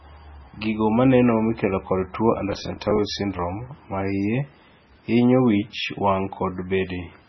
gigo maneno mikelo kod tuo Andersen Tawil syndrome mahie hinyo wich, wang' kod bede